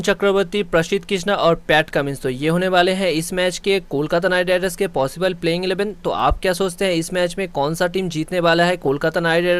चक्रवर्ती प्रसिद्ध कृष्णा और PAT Cummins तो ये होने वाले हैं इस मैच के कोलकाता नाइट राइडर्स के पॉसिबल प्लेइंग इलेवन तो आप क्या सोचते हैं इस मैच में कौन सा टीम जीतने वाला है कोलकाता नाइट